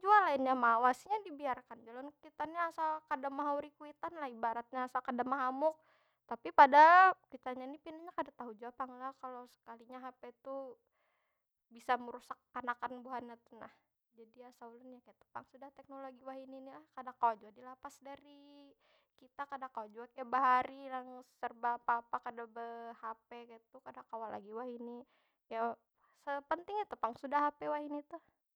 jua lainnya meawasi nya dibiarkan ja lawan kuitannya asal kada mehauri kuitan lah ibaratnya asal kada mehamuk. Tapi padahal kuitannya ni pinanya kada tahu jua pang lah kalau sekalinya hape tuh bisa merusak kanakan buhannya tu nah. Jadi asa ulun ya kaytu pang sudah teknologi wahini ni ah. Kada kawa jua dilapas dari kita. Kada kawa jua kaya bahari nang serba apa- apa kada behape kaytu. Kada kawa lagi wahini, ya sepenting itu pang sudah hape wahini tuh.